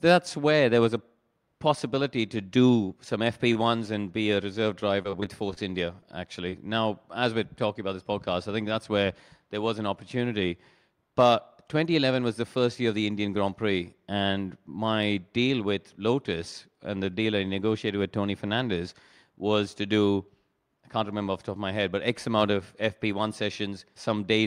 that's where there was a possibility to do some FP1s and be a reserve driver with Force India, actually. Now, as we're talking about this podcast, I think that's where there was an opportunity. But 2011 was the first year of the Indian Grand Prix, and my deal with Lotus and the deal I negotiated with Tony Fernandes was to do, I can't remember off the top of my head, but X amount of FP1 sessions, some days